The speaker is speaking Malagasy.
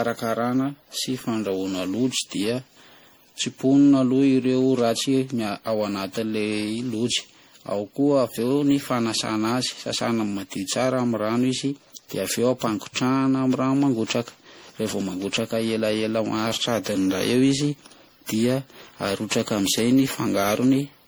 fikarakarana sy fandrahona lojy dia tsiponona aloha ireo ratsy mia-ao anatin'ny le lojy, ao ko aveo ny fanasana azy, sasana madio tsara amin'ny rano izy de aveo ampagotrahana amin'ny rano mangotraka, revo mangotraka ela ela maharitra adin'ny ray eo izy dia arotsaka amin' izay ny fangarony